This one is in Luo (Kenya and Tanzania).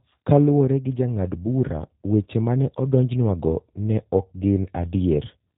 Kaluwore gi jang'ad-bura, weche ma ne odonjnwago ne ok gin adier.